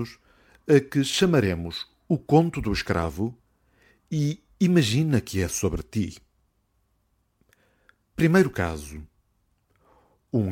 a que chamaremos o Conto do Escravo e imagina que é sobre ti. Primeiro caso: um